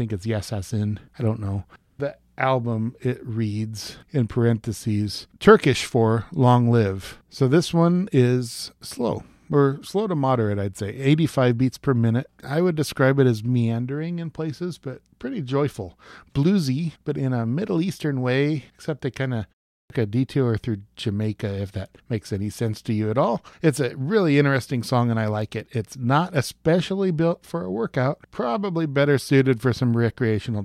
think it's Yassassin. I don't know. The album it reads in parentheses Turkish for long live. So this one is slow or slow to moderate, I'd say. 85 beats per minute. I would describe it as meandering in places, but pretty joyful. Bluesy, but in a Middle Eastern way, except they kind of took a detour through Jamaica, if that makes any sense to you at all. It's a really interesting song and I like it. It's not especially built for a workout, probably better suited for some recreational